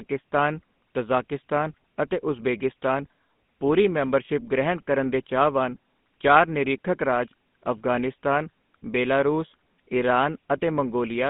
Pakistan, Tajikistan, ਅਤੇ Uzbekistan, ਪੂਰੀ membership ਗ੍ਰਹਿਣ ਕਰਨ ਦੇ ਚਾਹਵਾਨ ਚਾਰ ਨਿਰੀਖਕ ਰਾਜ ਅਫ਼ਗ਼ਾਨਿਸਤਾਨ, ਬੇਲਾਰੂਸ, ਈਰਾਨ ਅਤੇ ਮੰਗੋਲੀਆ